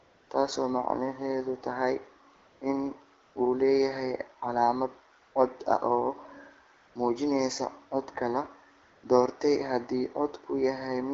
taasoo macnaheedu yahay in uu leeyahay calaamad cad oo muujinaysa qofka la doortay. Haddii codku yahay